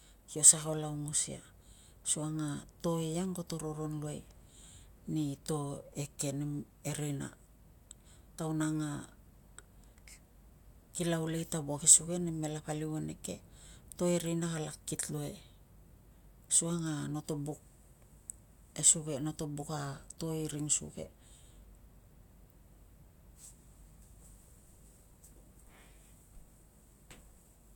kio sakol aungos ia asukang a to eiang koto roron luai ni to eke e rina, taon ang a kila aulei ta wuak e suge, nem mela paliu ane ke to e rina kala kit luai asukang a no buk e suge nato buka to i ring suge.